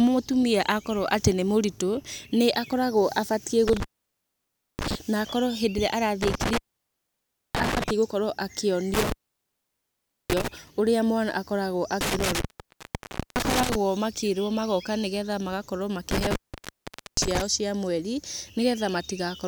mũtumia akorwo atĩ nĩ mũritũ, nĩ akoragwo abatie na akorwo hĩndĩ ĩrĩa arathiĩ gũkorwo akĩonio ũrĩa mwana akoragwo makĩrwo magoka nĩ getha makaheo cia mweri, nĩ getha matigakorwo